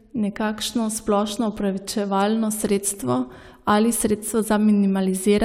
nekakšno splošno opravičevalno sredstvo ali sredstvo za minimiziranje